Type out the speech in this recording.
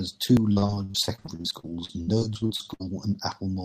has two large secondary schools; Noadswood School and Applemore